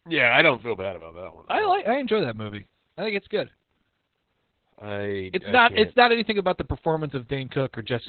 Yeah, I don't feel bad about that one. I like, I enjoy that movie. I think it's good. I it's I not can't. it's not anything about the performance of Dane Cook or Jessica